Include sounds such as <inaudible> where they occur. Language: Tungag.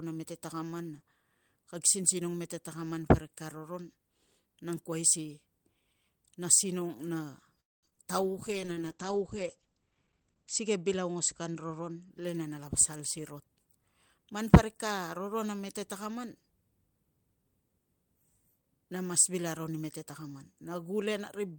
na mete takaman, kag sinsinong mete takaman parik ka roron na angkuai si na <hesitation> tauke na na tauke si ke bil aungos kan roron le na nala pasal si rot. Man parik ka roron a mete takaman, na mas vil aro ni mete takaman, na gule na ri